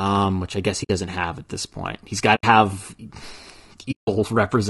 um, which I guess he doesn't have at this point. He's got have evil represented